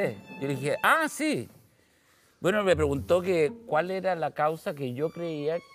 Yo le dije, ah, sí. Bueno, me preguntó que cuál era la causa que yo creía